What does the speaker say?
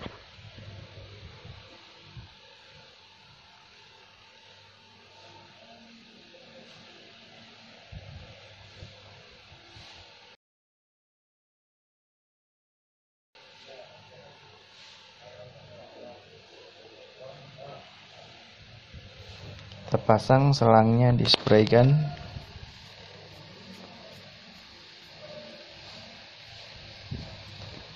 terpasang selangnya di spray gun